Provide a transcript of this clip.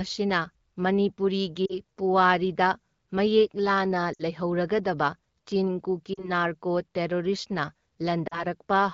ꯑꯁꯤꯅ ꯃꯅꯤꯄꯨꯔꯤꯒꯤ ꯄꯣꯋꯥꯔꯤꯗ ꯃꯌꯦꯛ ꯂꯥꯅ ꯂꯩꯍꯧꯔꯒꯗꯕ ꯆꯤꯟ ꯀꯨꯀꯤ ꯅꯥꯔꯀꯣ ꯇꯦꯔꯣꯔꯤꯁꯅ ꯂꯥꯟꯗꯥꯔꯛꯄ